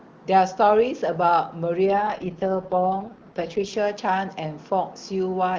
There Are stories about Marie Ethel Bong Patricia Chan and Fock Siew Wah